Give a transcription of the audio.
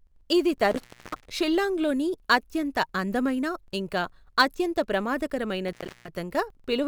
ఇది షిల్లాంగ్లోని అత్యంత అందమైన ఇంకా అత్యంత ప్రమాదకరమైన జలపాతంగా